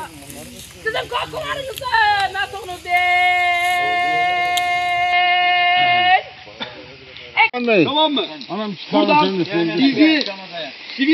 Sizin korkularınızı NATO'nun değil. Tamam mı? Anam, Buradan bizi şey. sivil